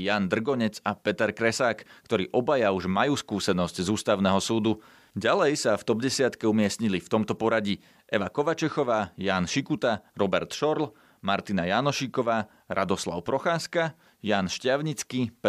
Jan Drgonec a Peter Kresák, ktorí obaja už majú skúsenosť z ústavného súdu. Ďalej sa v top 10 umiestnili v tomto poradí Eva Kovačechová, Jan Šikuta, Robert Šorl, Martina Janošíková, Radoslav Procházka, Jan Šťavnický,